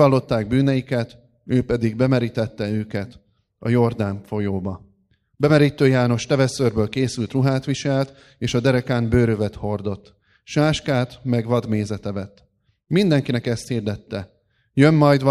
megvallották bűneiket, ő pedig bemerítette őket a Jordán folyóba. Bemerítő János teveszörből készült ruhát viselt, és a derekán bőrövet hordott. Sáskát meg vadmézet evett. Mindenkinek ezt hirdette. Jön majd